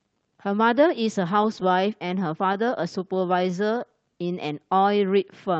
her mother is a housewife and her father a supervisor in an oil rig firm